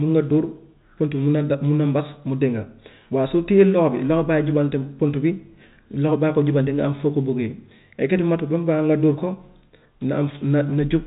mun nga dóor, pont bi mun naa da- mun na mbas mu dëŋŋa. Waa soo téyee loxo bi, loxo baay jubbante pont bi loxo baa ko jubbanti nga am foo ko bëggee, nga yëkkati marto bi ba mu baax nga dóor ko na am, na na jub